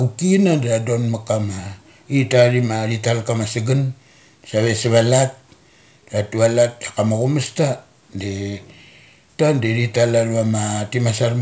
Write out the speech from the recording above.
auki chana da thadon ma kama ita thi ma thi tal kamas sagun, save sa va let da tha tualat da chama aumasta detha detha di thi tal athavama ti meas arma